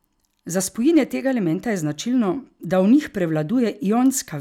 Za spojine tega elementa je značilno, da v njih prevladuje ionska